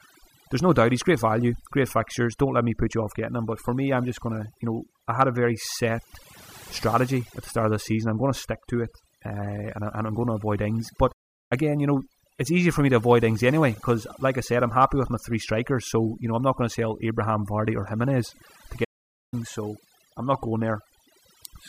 There's no doubt he's great value, great fixtures. Don't let me put you off getting him. But for me, I'm just gonna you know I had a very set strategy at the start of the season. I'm going to stick to it. Uh, and, I, am going to avoid Ings. But again, you know, it's easier for me to avoid things anyway because, like I said, I'm happy with my three strikers. So you know, I'm not going to sell Abraham Vardy or Jimenez to get Ings. So I'm not going there.